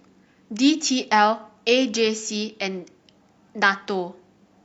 D T L A J C and NATO